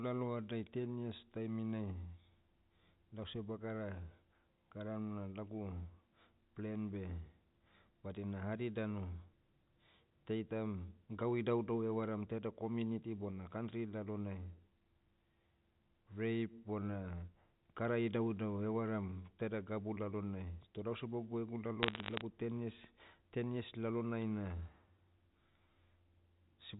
lalohadai ten years taiminai, lause bagara, karana lagu, plan beh, badina hari danu, taitam, gau idauidau evaram teda community bona kantri lalonai, rape bona, kara idauidau evaram teda gabu lalonai. Toh lau sibogu egu lalohad lagu ten years- ten years lalonai na,